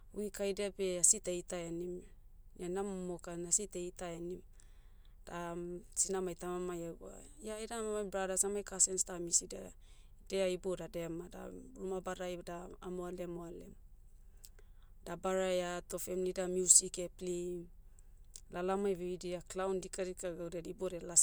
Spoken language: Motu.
week haidia beh asi taheita henim. Ia na momokan asi taheita henim. sinamai tamamai egwa, ia aidan amai bradas amai kasens da amisida, dea ibodia dema da, rumabadai da, ah moale moalem. Dabarai ato femli da music pleim, lalamai veridia clown dika dika gaudia de ibodia elasi